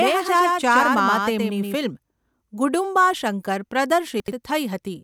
બે હજાર ચારમાં તેમની ફિલ્મ 'ગુડુમ્બા શંકર' પ્રદર્શિત થઈ હતી.